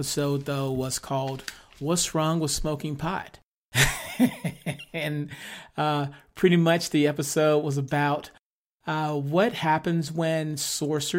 episode, though, was called What's Wrong with Smoking Pot? and uh, pretty much the episode was about uh, what happens when sourcers